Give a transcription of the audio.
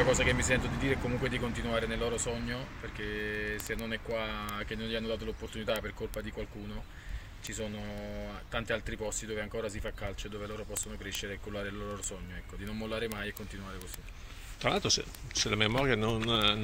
cosa che mi sento di dire è comunque di continuare nel loro sogno, perché se non è qua che non gli hanno dato l'opportunità per colpa di qualcuno, ci sono tanti altri posti dove ancora si fa calcio e dove loro possono crescere e collare il loro sogno, ecco, di non mollare mai e continuare così. Tra l'altro, se, se la memoria non, non,